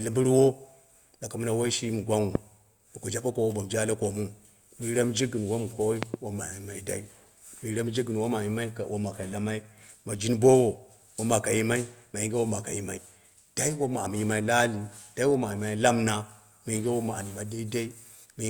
limbirwo, na mima shimi woi gwangnghu bo jaɓe koowo bo mu jale koomuu, mu yire jiye gɨn wom koi wom amu yimai dai, mu yire mu jik gin wom amu yimai dai, mu yere jik gin wom amu ma jin boowo wom aka yimai, ma yinge wom aka yimai dai wom amu yimai la ali, dai wom amu yimai la mina, mu yinge wom amu yimai daidai mu